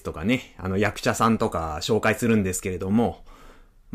とかね、あの、役者さんとか紹介するんですけれども、